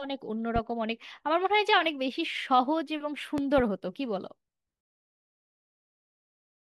অনেক অন্যরকম অনেক আমার মনে হয় যে অনেক বেশি সহজ এবং সুন্দর হতো কি বলো